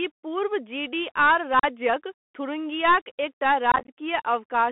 ई पूर्व जीडीआर राज्यक थुरिंगियाक एकटा राजकीय अवकाश